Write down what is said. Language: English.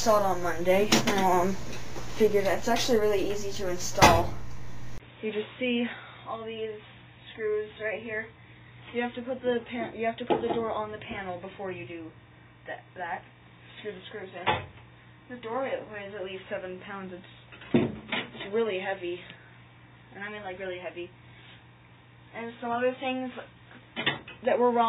installed on Monday, um, figured it's actually really easy to install. You just see all these screws right here. You have to put the pan you have to put the door on the panel before you do that. that. Screw the screws in. The door weighs at least seven pounds. It's really heavy. And I mean like really heavy. And some other things that were wrong